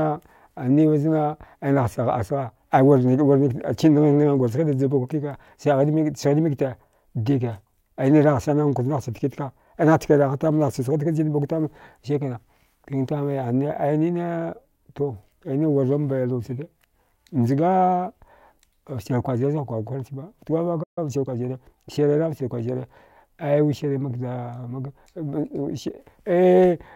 aniva zna nah ghəasagha ai warnik nghinka sghidaja buka kika saghidamik sghida mikte dike aini rahasanankwa nahcha tkitka ainah tki raha tama nahcha sghutka janini buka tama sikina kwintama a ne ainine to ainin warrambe luwachude mduga fchil kwazir zagh kwargurikwarba fta guwavaka schil kwazire sirira fchil kwazira aiwiska da makda eh